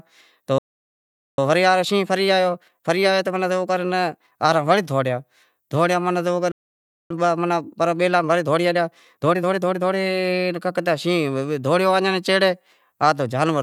تو ورے آوے شینہں فری آیو فری آیو تو زیوو کر تو آں ورے دہوڑیا، دہوڑیا تو زیوو کر وڑے بیلاں ماہ وڑی دہوڑی ہالیا دہوڑی دہوڑی دہوڑی کنک تھیا وڑے شینہں ایئاں رے سیڑے دہوڑے آ تو جانور